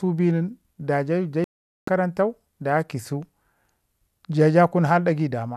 bi nin da ja ja bəzi makarantau da ya ki sau, ja kun hai ɗagai dama